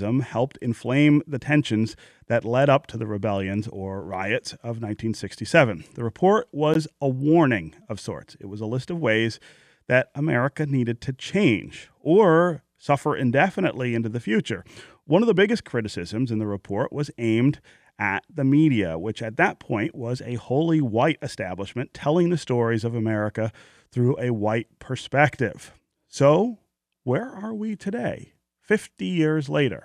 helped inflame the tensions that led up to the rebellions or riots of 1967. The report was a warning of sorts, it was a list of ways that America needed to change or suffer indefinitely into the future. One of the biggest criticisms in the report was aimed at the media, which at that point was a wholly white establishment telling the stories of America through a white perspective. So, where are we today, 50 years later?